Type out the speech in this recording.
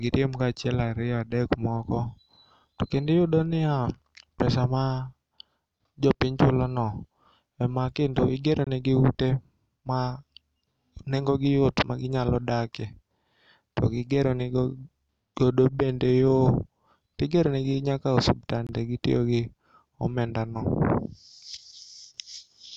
gitimgo achiel ariyo adek moko. To kendo iyudo niya pesa ma jopiny chuloni ema kendo igeronegi ute ma nengogi yot ma ginyalo dake to gigero nego godo bende igeronegigo yoo, igeronegi nyaka osiptande gitiogi omendano.